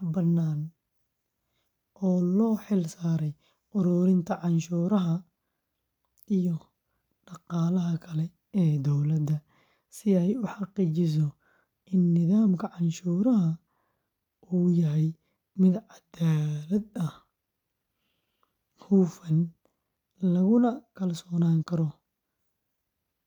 madax-bannaan oo loo xil saaray ururinta canshuuraha iyo dhaqaalaha kale ee dowladda si ay u xaqiijiso in nidaamka canshuuraha uu yahay mid caddaalad ah, hufan, laguna kalsoonaan karo.